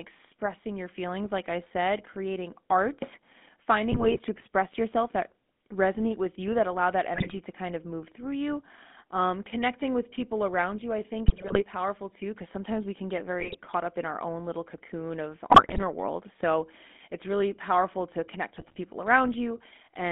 expressing your feelings, like I said, creating art, finding ways to express yourself that resonate with you, that allow that energy to kind of move through you. Um, connecting with people around you, I think, is really powerful too, because sometimes we can get very caught up in our own little cocoon of our inner world. So it's really powerful to connect with the people around you